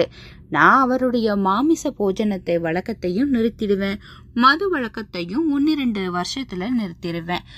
நான் அவருடைய மாமிச போஜனத்தை வழக்கத்தையும் நிறுத்திடுவேன் மது வழக்கத்தையும் ஒன்னிரண்டு வருஷத்துல நிறுத்திடுவேன்